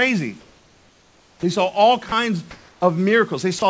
crazy. They saw all kinds of miracles. They saw